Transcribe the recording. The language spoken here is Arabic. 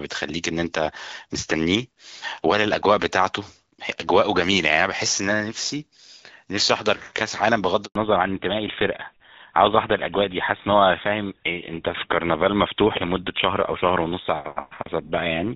بتخليك ان انت مستنيه ولا الاجواء بتاعته هي- اجواءه جميله يعني انا بحس ان انا نفسي نفسي احضر كاس عالم بغض النظر عن انتمائي الفرقه عاوز احضر الاجواء دي حاسس ان هو فاهم إيه انت في كرنفال مفتوح لمده شهر او شهر ونص على حسب بقى يعني